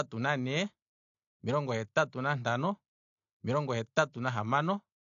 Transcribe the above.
nane, omilongo hetatu nantano, omilongo hetatu nahamano,